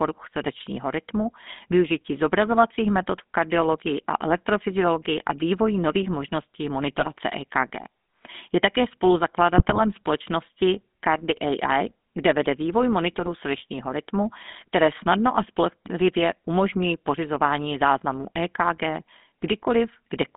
poruch srdečního rytmu, využití zobrazovacích metod v kardiologii a elektrofyziologii a vývoji nových možností monitorace EKG. Je také spoluzakladatelem společnosti Cardi AI, kde vede vývoj monitorů srdečního rytmu, které snadno a spolehlivě umožňují pořizování záznamů EKG kdykoliv,